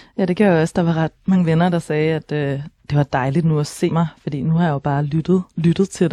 Ja, det gør jeg også. Der var ret mange venner, der sagde, at øh, det var dejligt nu at se mig, fordi nu har jeg jo bare lyttet, lyttet til